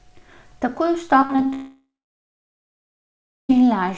Tako je vstop na in lažji.